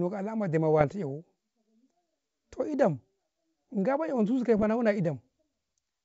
kau na wanta ;ye wau, toh idan, ga ban tu ya wanta kasu fa na yuka yawau, na wuna idam,